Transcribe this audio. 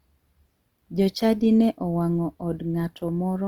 Jochadi ne owang'o od ng'ato moro